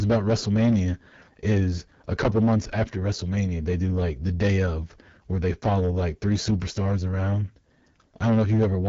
about WrestleMania is a couple months after WrestleMania, they do like the day of where they follow like three superstars around. I don't know if you ever